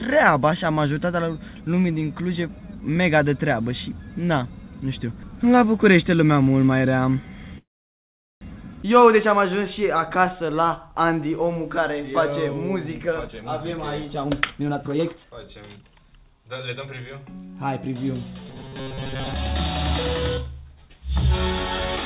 treabă, așa, majoritatea lumii din Cluj e mega de treabă și, na, nu știu. La București lumea mult mai rea. Eu deci am ajuns și acasă la Andy, omul care Eu face muzică. Face muzică. Avem aici un minunat proiect. Facem. Da, le dăm preview? Hai, preview.